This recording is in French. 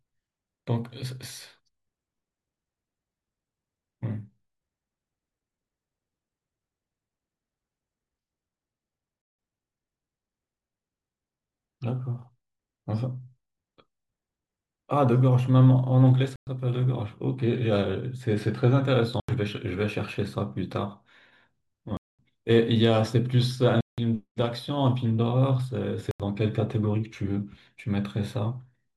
Donc, euh, c- c- oui, d'accord. Enfin- ah, de gorge, même en en anglais, ça s'appelle de gorge. Ok, euh, c'est c'est très intéressant. Je vais, ch- je vais chercher ça plus tard. Ouais. Et il y a, c'est plus un film d'action, un film d'horreur, c'est c'est dans quelle catégorie que tu, tu mettrais ça?